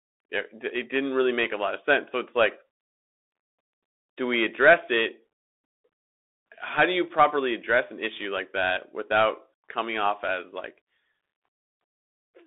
it, it didn't really make a lot of sense." So it's like, do we address it how do you properly address an issue like that without coming off as like